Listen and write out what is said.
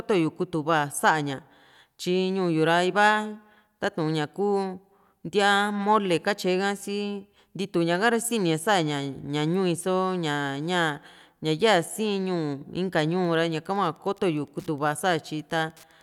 koto yu kutuva sa´ña tyi ñuu yu ra ivaa ta´tun ña ku ntíaa mole katyee ha´si ntiituña ka ra sini´a sa´ña ña ñuu i´so ña ña ña yaa sii ñuu inka ñuu ra ñaka hua kotoi kutu va sa´a tyi ta